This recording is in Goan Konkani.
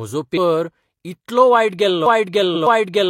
म्हजो पेपर इतलो वायट गेल्लो